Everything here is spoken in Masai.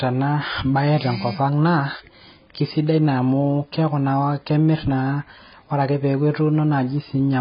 ena bae tenkop ang naa kisidai naa amuu keeku naa kemir naa, ore ake peeku etuuno naaji sii ninye